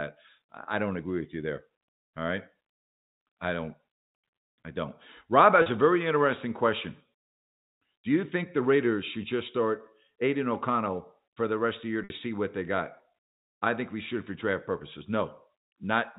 that. I don't agree with you there. All right. I don't. I don't. Rob has a very interesting question. Do you think the Raiders should just start Aidan O'Connell for the rest of the year to see what they got? I think we should for draft purposes. No, not